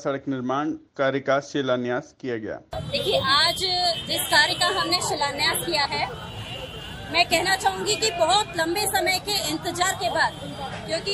सड़क निर्माण कार्य का शिलान्यास किया गया देखिए आज जिस कार्य का हमने शिलान्यास किया है मैं कहना चाहूँगी कि बहुत लंबे समय के इंतज़ार के बाद क्योंकि